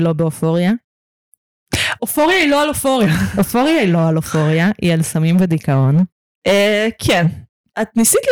לא באופוריה. אופוריה היא לא על אופוריה. אופוריה היא לא על אופוריה, היא על סמים ודיכאון. אה, כן. את ניסית